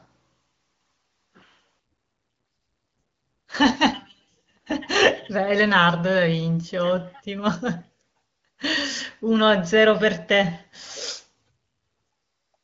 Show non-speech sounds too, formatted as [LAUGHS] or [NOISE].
[LAUGHS] Dai, Leonardo da Vinci, ottimo. [LAUGHS] 1-0 per te. [LAUGHS]